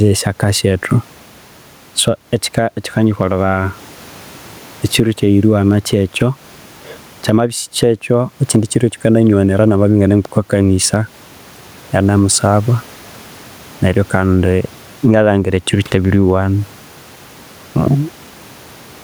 esyaka syethu so ekikanikolhera ekiro kyaghe eryuwana kyekyo, kyamabya sikyekyo ekidi kiro ekyakananyuwaniranamabya enga no okwa kanisa engane musaba neryo kandi ngalhangira ekiro ekyabinyuwanira.